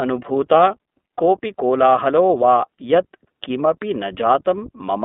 अनुभूता कोऽपि कोलाहलो वा यत् किमपि न जातं मम